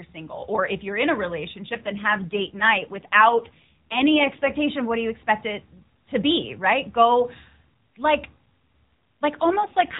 single, or if you're in a relationship, then have date night without any expectation of what do you expect it to be, right? Go like like almost like